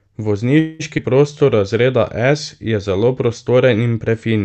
Vozniški prostor razreda S je zelo prostoren in prefinjen.